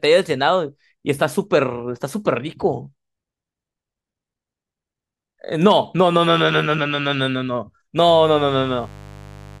te hayas llenado y está súper, está súper rico. Eh, No, no, no, no, no, no, no, no, no, no, no, no, no, no, no, no, no, no.